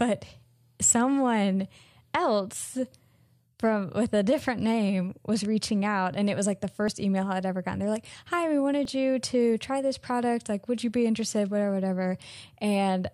but someone else from with a different name was reaching out and it was like the first email I'd ever gotten. They're like, "Hi, we wanted you to try this product. Like, would you be interested? Whatever, whatever." And